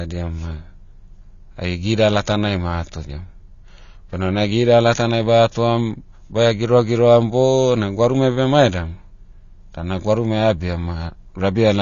a'aladiam ma, hai gida latanai ma a'atodiam. Bona na gida latanai ba atoam, baia giroa giroam bona gwarume beh maedam, da na gwarume a'abiam ma, rabia